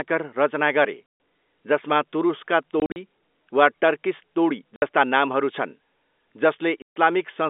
रचना गरे, जसमा तुरुस्का तोडी वा 'टर्किस तोडी' जस्ता नामहरू छन्, जसले इस्लामिक